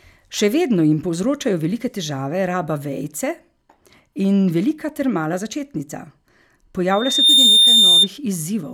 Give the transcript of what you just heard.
Še vedno jim povzročajo velike težave raba vejice in velika ter mala začetnica, pojavlja se tudi nekaj novih izzivov.